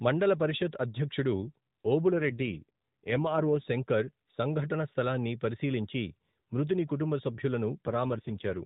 మండల పరిషత్ అధ్యక్షుడు, ఓబుళరెడ్డి ఎమ్.ఆర్.ఓ శంకర్, సంఘటన స్థలాన్ని పరిశీలించి, మృతుని కుటుంబ సభ్యులను పరామర్శించారు.